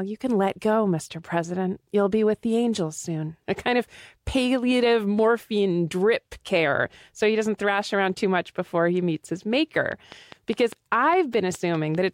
You can let go, Mr. President. You'll be with the angels soon. A kind of palliative morphine drip care so he doesn't thrash around too much before he meets his maker. Because I've been assuming that it's